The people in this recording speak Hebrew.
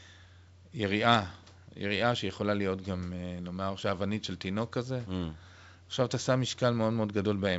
יריעה, יריעה שיכולה להיות גם, אה, נאמר, שאבנית של תינוק כזה. Hmm. עכשיו אתה שם משקל מאוד מאוד גדול